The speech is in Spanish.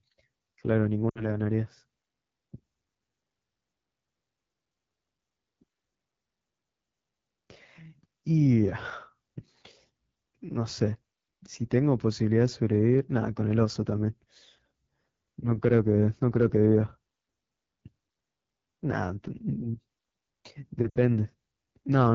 Claro, ninguno ganarías. Y ah, no sé. Si tengo posibilidad de sobrevivir, nada, con el oso también. No creo que, no creo que viva. Nada, t- mm, depende. No,